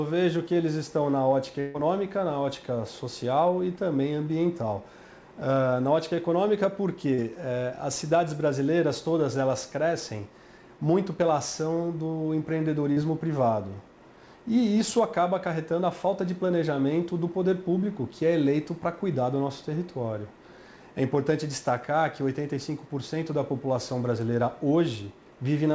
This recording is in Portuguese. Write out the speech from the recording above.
vejo que eles estão na ótica econômica, na ótica social e também ambiental. Uh, na ótica econômica, porque uh, as cidades brasileiras, todas elas crescem muito pela ação do empreendedorismo privado. E isso acaba acarretando a falta de planejamento do poder público, que é eleito para cuidar do nosso território. É importante destacar que 85% da população brasileira hoje vive nas